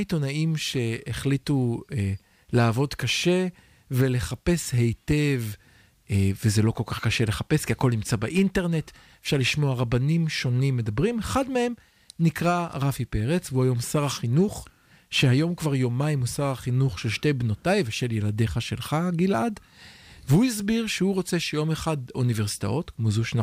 עיתונאים שהחליטו אה, לעבוד קשה ולחפש היטב, אה, וזה לא כל כך קשה לחפש כי הכל נמצא באינטרנט, אפשר לשמוע רבנים שונים מדברים, אחד מהם נקרא רפי פרץ, והוא היום שר החינוך, שהיום כבר יומיים הוא שר החינוך של שתי בנותיי ושל ילדיך שלך, גלעד. והוא הסביר שהוא רוצה שיום אחד אוניברסיטאות, כמו זו שאנחנו